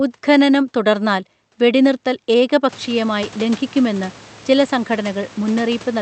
ഉത്ഖനനം തുടർന്നാൽ വെടിനിർത്തൽ ഏകപക്ഷീയമായി ലംഘിക്കുമെന്നു ചില സംഘടനകൾ മുന്നറിയിപ്പു